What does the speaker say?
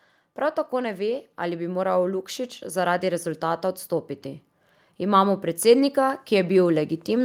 Prav tako ne ve, ali bi moral Lukšič zaradi rezultata odstopiti: 'Imamo predsednika, ki je bil legitimno